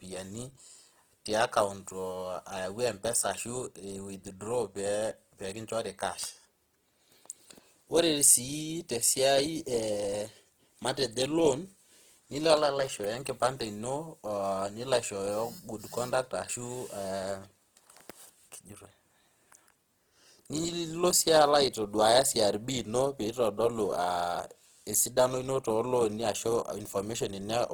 ropiyani tiakount ayau mpesa ore si tesiai eloan nilo aishooyo enkipande ino nilo aishooyo good conduct nilo si aitaduaya crb ino pitodolu esidano ino toloni.